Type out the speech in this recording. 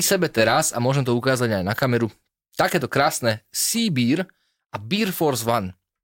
sebe teraz, a môžem to ukázať aj na kameru, takéto krásne Sea Beer a Beer Force One.